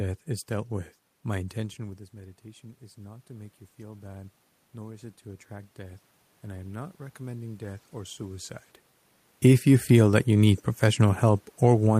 death is dealt with. My intention with this meditation is not to make you feel bad, nor is it to attract death, and I am not recommending death or suicide. If you feel that you need professional help or want